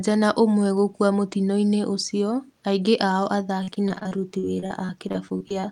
na ũmwe gũkua mũtino-inĩ ũcio, aingĩ ao athaki na aruti wĩra a kĩrabu gĩa